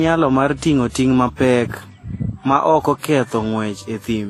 nyalo mar ting'o ting' mapek maok oketho ng'wech e thim.